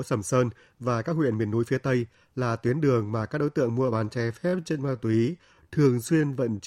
Sầm Sơn và các huyện miền núi phía Tây là tuyến đường mà các đối tượng mua bán trái phép chất ma túy thường xuyên vận